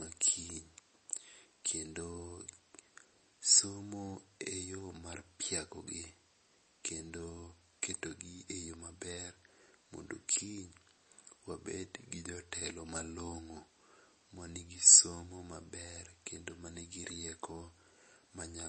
ma kiny kendo somo e yo mar piago gi kendo keto gi e yo ma ber mondo kiny wabed gi jotelo ma longo, ma ni gi somo maber kendo ma ni gi rieko ma nyalo